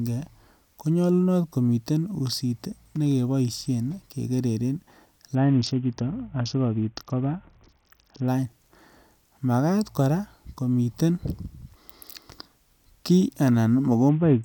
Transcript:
kinyalunot komiten usit ne keboisien kegeren lainisiechuton asigopit koba lain. Magat kora komiten kiy anan mogomboik